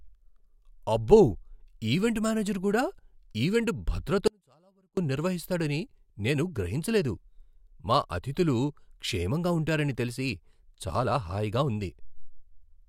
అబ్బో! Event manager కూడా event భద్రతను నిర్వహిస్తాడని నేను గ్రహించలేదు! మా అతిథులు క్షేమంగా ఉంటారని తెలిసి చాలా హాయిగా ఉంది.